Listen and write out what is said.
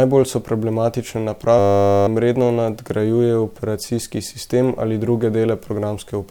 Najbolj so problematične naprave, jim redno nadgrajujejo operacijski sistem ali druge dele programske